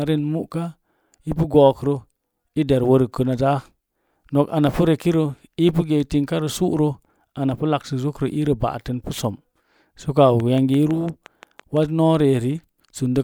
der wərkə na zaa nok ana purekiro ii ipu geek tingrə su'ro ana laksək zokro iirə ba'atən pu som a og yangi ruu i noo re eri i sunde